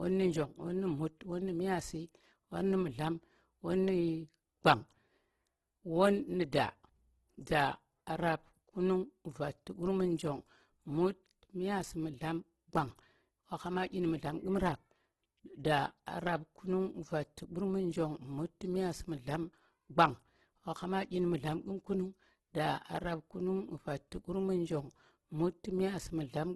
won nu̱ njong. won nu mut. won nu myaasi. won nu mu̱dla. won nu gwang. won nu da. da. rap. kunung. vat, kurmun, njong, mut, miyasi, mudlam. gwang wa khama ɗyin mu̱dlam ƙu̱m kunung, da, arap, kunung, vat, gurmun, njong, mut, myaasi, mu̱dlam, gwang wa khama ɗyin mu̱dlam, ƙu̱m kunung wo